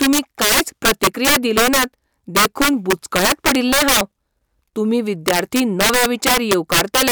तुमी कांयच प्रतिक्रिया दिल्योनात देखून बुचकळ्यांत पडील्लें हांव. तुमी विद्यार्थी नवे विचार येवकारतले